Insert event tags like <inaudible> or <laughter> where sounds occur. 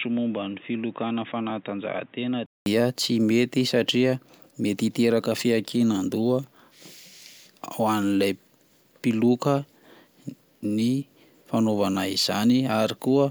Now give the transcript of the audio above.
momban'ny filokana fanatanjahantena dia tsy mety satria mety hiteraka fiakinan-doha <noise> ho any ilay <hesitation> mpiloka ny fanaovana izany ary koa